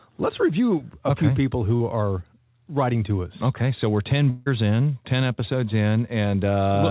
let's review a okay. few people who are writing to us. Okay, so we're 10 beers in, 10 episodes in, and. Uh,